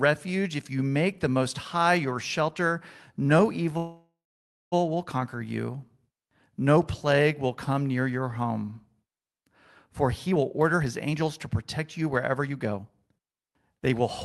refuge, if you make the Most High your shelter, no evil will conquer you, no plague will come near your home for he will order his angels to protect you wherever you go. They will